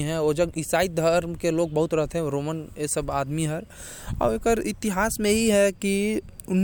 उन्नीस